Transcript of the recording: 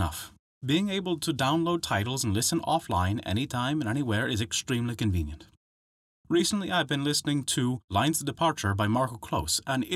enough. Being able to download titles and listen offline anytime and anywhere is extremely convenient. Recently, I've been listening to Lines of Departure by Marko Kloos, and